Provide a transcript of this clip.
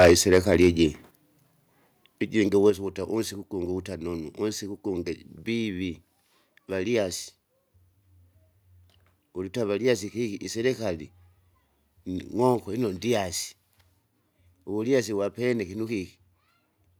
iserekari iji, ijingiwesa ukute unsiku kungi uwuta nonu unsiku ukungi mbivi, valyasi, uluta valyasi kiki iserekali, ng'oko lino ndyasi uvulyasi wapene kini kiki,